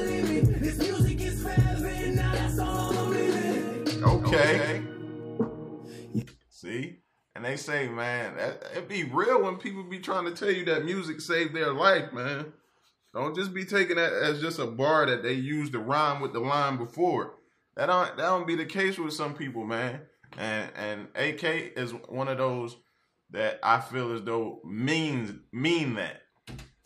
And they say, man, that, it be real when people be trying to tell you that music saved their life, man. Don't just be taking that as just a bar that they used to rhyme with the line before. That don't that don't be the case with some people, man. And and AK is one of those that I feel as though means mean that.